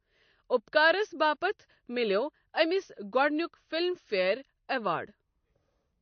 اپکارَس باپتھ مِلیٚو أمِس گۄڈٕنیُک فِلم فیئر ایوارڈ۔